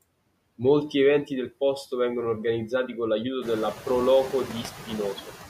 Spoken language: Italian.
Molti eventi del posto vengono organizzati con l'aiuto della Pro Loco di Spinoso.